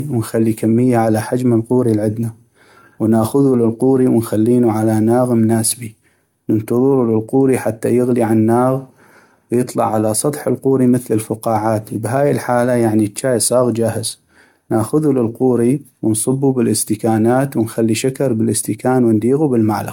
ونخلي كمية على حجم القوري العدنا ، وناخذو للقوري ونخلينو على ناغ مناسبي، ننتظرو للقوري حتى يغلي عالناغ ويطلع على سطح القوري مثل الفقاعات ، بهاي الحالة يعني الچاي صاغ جاهز ، ناخذو للقوري ونصبو بالاستكانات ونخلي شكر بالاستكان ونديغو بالمعلقة